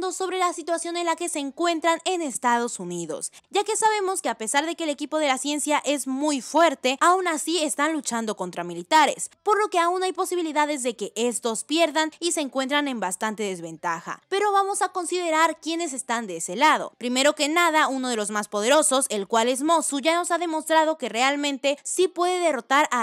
sobre la situación en la que se encuentran en Estados Unidos, ya que sabemos que a pesar de que el equipo de la ciencia es muy fuerte, aún así están luchando contra militares, por lo que aún hay posibilidades de que estos pierdan y se encuentran en bastante desventaja. Pero vamos a considerar quiénes están de ese lado. Primero que nada, uno de los más poderosos, el cual es Mosu, ya nos ha demostrado que realmente sí puede derrotar a